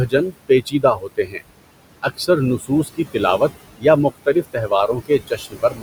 بھجن پیچیدہ ہوتے ہیں، اکثر نصوص کی تلاوت یا مختلف تہواروں کے جشن پر